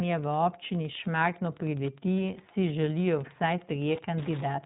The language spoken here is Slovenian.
v občini Šmartno pri Litiji si želijo vsaj trije kandidati.